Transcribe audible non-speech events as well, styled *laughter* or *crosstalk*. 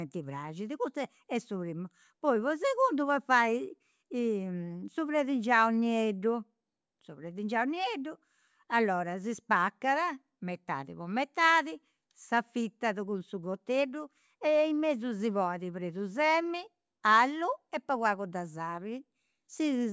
cumenti praxit. Custu est su primu, poi po segundu podis fai su perdingianu nieddu, su perdingianu nieddu, allora si spacat, metadi po metadi, s'afitat cun su *unintelligible* e in mesu si ponit perdusemini, allu e pagu pagu de sali. Si